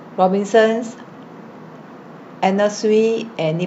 Robinsons Anna Sui and